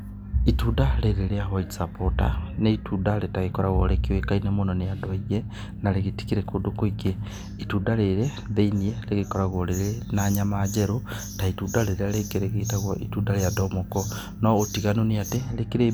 Itunda rĩrĩ rĩa white supporter nĩ itunda rĩtagĩkoragwo rĩkĩũkaine mũno nĩ andũ aingĩ, na rĩtikĩrĩ kũndũ kũingĩ. Itunda rĩrĩ thĩiniĩ rĩgĩkoragwo rĩrĩ na nyama njerũ, ta itunda rĩrĩa rĩngĩ rĩgĩtagwo itunda rĩa ndomoko. No ũtiganu nĩ atĩ rĩkĩrĩ